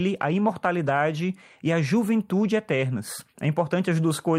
ele a imortalidade e a juventude eternas. É importante as duas coisas